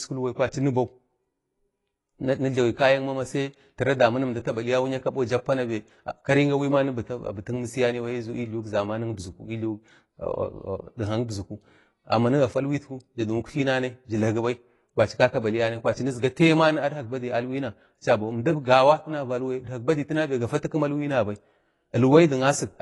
niskilwai kumanimbau ni jlabi mama sai tira damuna əmda tabaliya kabo jappa na bai kari kawai mani abitik misubai i jluwuk zaman kibzuku kibzuku amma nigafa ilwaitku ja dik uktlinanai jinlagubai kaka balya nai kwari taimani adkak badau abzuku akcha bau əmda gawa tina valwai idkak badai tina bai gafatu kima ilwai nabai, ilwai dik asik